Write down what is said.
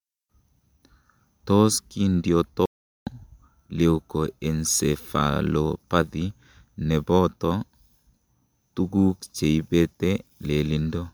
Tos kindiotono Leukoencephalopathy neboto tukuk cheibete lelindo?